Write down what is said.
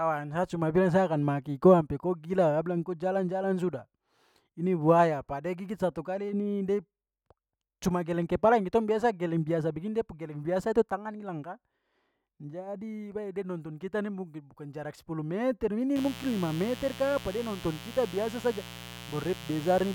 kawan sa cuma bilang saja sa akan maki ko sampe ko gila. Sa bilang ko jalan jalan sudah, ini buaya. da gigit satu kali ini de cuma geleng kepala yang kitong biasa geleng biasa begini da pu geleng biasa itu tangan ilang ka. Jadi, we, da nonton kita ini mungkin bukan jarak sepuluh meter ini mungkin lima meter kapa. Da nonton kita biasa saja. Baru da pu besar ni